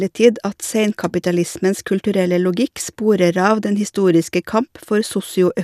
imidlertid at seinkapitalismens kulturelle logikk sporer av den historiske kamp for